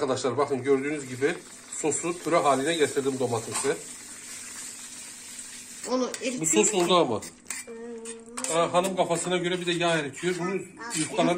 arkadaşlar bakın gördüğünüz gibi sosu püre haline getirdim domatesi. Onu Bu sos oldu ama. Ha, hmm. hanım kafasına göre bir de yağ eritiyor. Bunu yufkaların